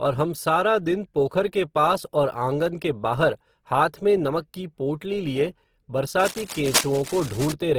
और हम सारा दिन, पोखर के पास, और आँगन के बाहर, हाथ में नमक की पोटली लिए, बरसाती केंचुओं को ढूंढते